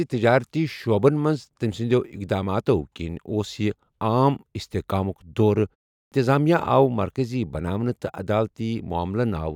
تہٕ تِجٲرتی شُعبَن مَنٛز تمہِ سٕندِیو اقداماتو٘ كِنہِ اوس یہ عام استحقامٗك دور ،اِنتِظامِیَہ آو مركزی بناونہٕ تہٕ عدالتٕی معملن آو